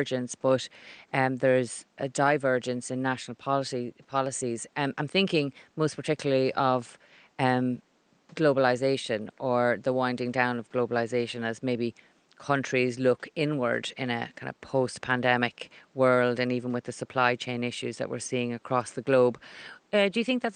but um, there's a divergence in national policy policies. Um, I'm thinking most particularly of um, globalization or the winding down of globalization as maybe countries look inward in a kind of post pandemic world and even with the supply chain issues that we're seeing across the globe. Uh, do you think that's